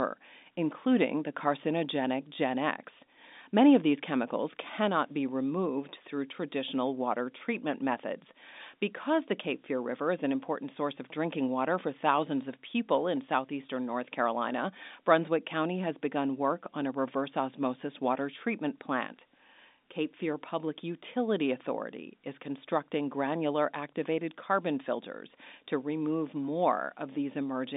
including the carcinogenic GenX. Many of these chemicals cannot be removed through traditional water treatment methods. Because the Cape Fear River is an important source of drinking water for thousands of people in southeastern North Carolina, Brunswick County has begun work on a reverse osmosis water treatment plant. Cape Fear Public Utility Authority is constructing granular activated carbon filters to remove more of these emerging